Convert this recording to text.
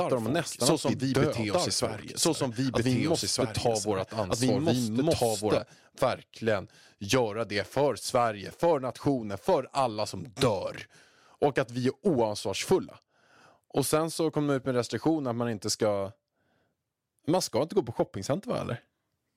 om nästan att vi dödar folk så som vi beter oss i Sverige. Så här. Att vi måste ta vårt ansvar. Vi måste verkligen göra det för Sverige, för nationen, för alla som dör. Och att vi är oansvarsfulla. Och sen så kom det ut med restriktioner att man inte ska man ska inte gå på shoppingcenter va eller?